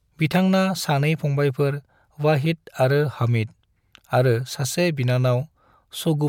बिथांना सानै फंबाइफोर वाहिद आरो हमीद, आरो सासे बिनानाव